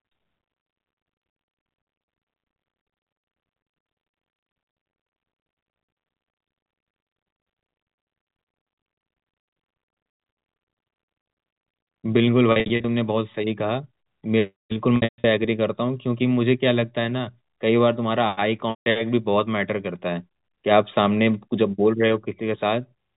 बिल्कुल भाई ये तुमने बहुत सही कहा बिल्कुल मैं इससे एग्री करता हूँ क्योंकि मुझे क्या लगता है ना कई बार तुम्हारा आई कांटेक्ट भी बहुत मैटर करता है कि आप सामने जब बोल रहे हो किसी के साथ